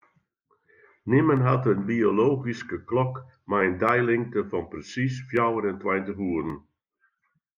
Nimmen hat in biologyske klok mei in deilingte fan persiis fjouwerentweintich oeren.